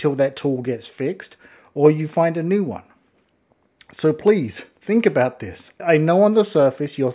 that tool gets fixed or you find a new one. So please think about this. I know on the surface you're